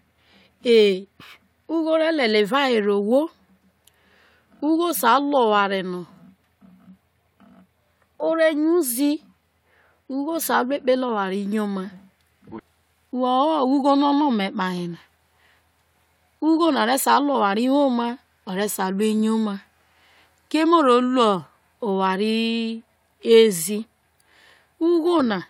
ugho re lelie eva were owho, ugho sai luo oware no are nya uzi, ugho sai ino ekpele eware iyo ma wo ho ugho no ono, me kpahe na ugho na re sa, in oware uyoma keme oro ino oware ezi ugho